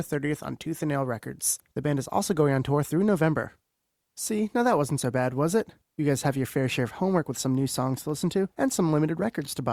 30th on Tooth and Nail Records. The band is also going on tour through November. See, now that wasn't so bad, was it? You guys have your fair share of homework with some new songs to listen to and some limited records to